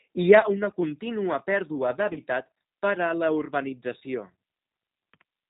Hi ha una contínua pèrdua d'hàbitat per a la urbanització.